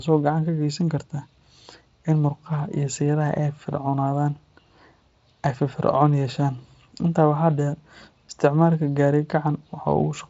taasoo gacan ka geysan karta in murqaha iyo seedaha ay firfircoonaan yeeshaan. Intaa waxaa dheer, isticmaalka gari-gacan waxa